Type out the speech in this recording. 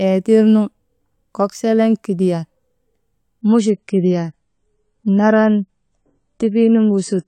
ey tirnu kok selem kidiyan, muchit kidiyan, naran tifii nuŋgu sut